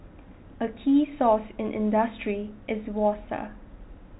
a key resource in industry is water